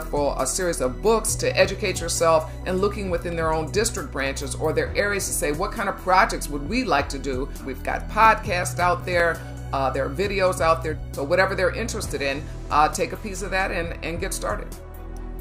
wonderful a series of books to educate yourself, and looking within their own district branches or their areas to say, what kind of projects would we like to do? We've got podcasts out there. Uh, there are videos out there. So, whatever they're interested in, uh, take a piece of that and, and get started.